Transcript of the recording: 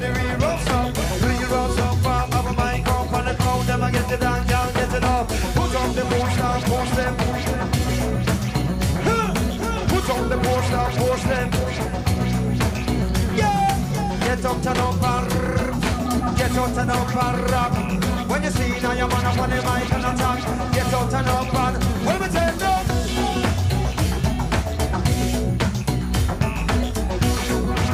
on the post post portion. Put on the post post portion. Yeah. Get up, turn up, and get up, turn up, and When you see now your man up on the mic and attack, get up, turn up, and when we turn up.